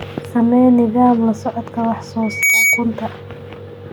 Samee nidaam la socodka wax soo saarka ukunta.